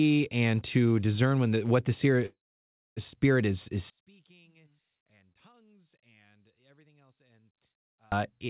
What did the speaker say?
and to discern when the, what the Spirit is, is speaking mm-hmm. and tongues and everything else. And uh,